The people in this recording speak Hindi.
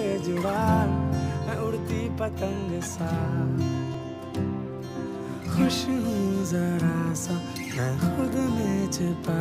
जुड़ा मैं उड़ती पतंग सा खुश हूँ जरा सा मैं खुद में छिपा